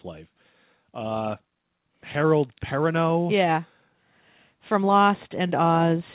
life. Uh, Harold Perrineau. Yeah. From Lost and Oz.